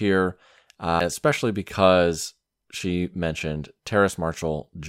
here, uh, especially because she mentioned Terrace Marshall